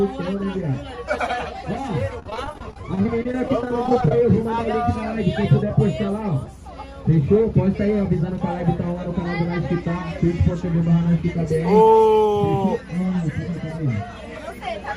que tá no grupo aí, eu vou mandar o link na live. Quem puder postar lá, ó. Fechou? Posta aí, avisando pra a live tá lá no canal do tá. Nós Ficar. Twitch.tv barra Nós Ficar BR. Ô!